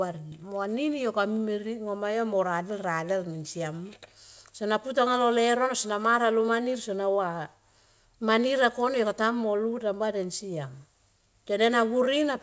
kuari mo anini yo kame ringo mayo mo radel radel min siam ma sona pu tanga lo leuro na sona mar alo manir sona va. Manir anga kone yo kata mui mo livu tamba den siam. Sene na vuri na